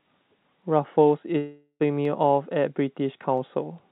Rufus is me off at British Council